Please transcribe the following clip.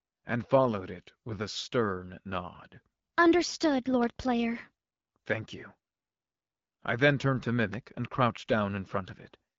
and followed it with a stern nod. Understood, Lord Player. Thank you. I then turned to Mimic and crouched down in front of it.